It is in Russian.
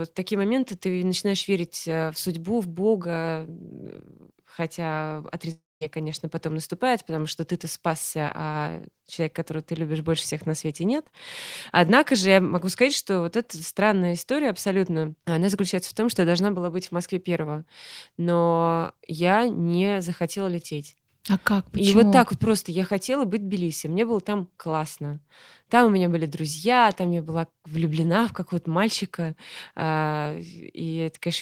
вот такие моменты ты начинаешь верить э, в судьбу, в Бога, хотя отрицание, конечно, потом наступает, потому что ты-то спасся, а человек, которого ты любишь больше всех на свете, нет. Однако же я могу сказать, что вот эта странная история абсолютно, она заключается в том, что я должна была быть в Москве первого, но я не захотела лететь. А как? Почему? И вот так вот просто я хотела быть в Тбилиси. Мне было там классно. Там у меня были друзья, там я была влюблена в какого-то мальчика. А, и это, конечно,